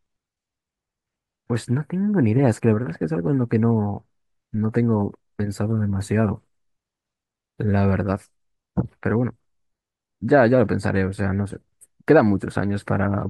Pues no tengo ni idea, es que la verdad es que es algo en lo que no, no tengo pensado demasiado, la verdad. Pero bueno, ya, ya lo pensaré, o sea, no sé. Quedan muchos años para,